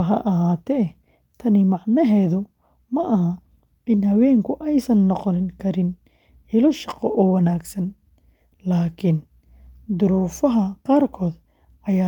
ha ahaatee, tani macnaheedu maaha in haweenku aysan noqon karin ilo shaqo oo wanaagsan, laakiin duruufaha qaarkood ayaa